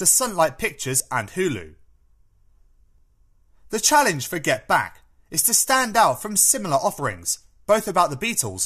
Searchlight Pictures and Hulu. The challenge for Get Back is to stand out from similar offerings, both about the Beatles